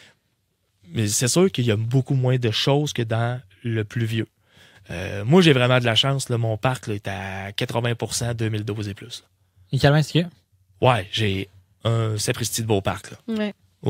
mais c'est sûr qu'il y a beaucoup moins de choses que dans le plus vieux. Euh, moi, j'ai vraiment de la chance. mon parc est à 80 2012 et plus. Et quel est-ce que? Ouais, j'ai un sapristi de beau parc. Là. Ouais.